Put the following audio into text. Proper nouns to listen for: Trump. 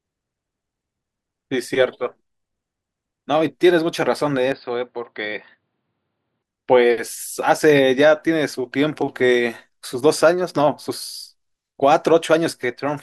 Sí, cierto. No, y tienes mucha razón de eso, eh, porque Pues hace ya tiene su tiempo que sus dos años, no, sus cuatro, ocho años que Trump